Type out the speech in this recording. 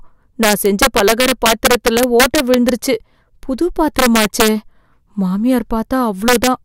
நான் செஞ்ச பலகார பாத்திரத்தில ஓட்டை விழுந்துருச்சு. புது பாத்திரமாச்சே. மாமியார் பாத்தா அவ்ளோ தான்.